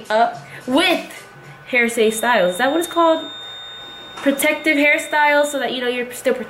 up with hair safe styles. Is that what it's called? Protective hairstyles so that you know you're still